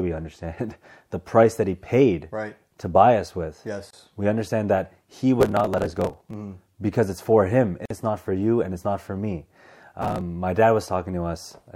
we understand the price that he paid right. to buy us with. Yes. We understand that he would not let us go mm. because it's for him. It's not for you and it's not for me. Um, my dad was talking to us, I